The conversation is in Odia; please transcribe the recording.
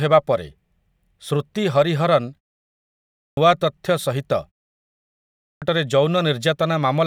ହେବା ପରେ, ଶ୍ରୁତି ହରିହରନ୍ ନୂଆ ତଥ୍ୟ ସହିତ ନିକଟରେ ଯୌନ ନିର୍ଯ୍ୟାତନା ମାମଲା